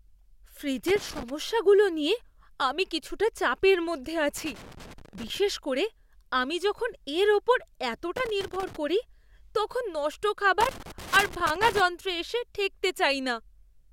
ফ্রিজের সমস্যাগুলো নিয়ে আমি কিছুটা চাপের মধ্যে আছি; বিশেষ করে আমি যখন এর ওপর এতোটা নির্ভর করি তখন নষ্ট খাবার আর ভাঙা যন্ত্রে এসে ঠেকতে চাই না!